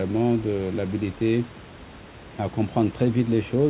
vraiment de l'habilité à comprendre très vite les choses.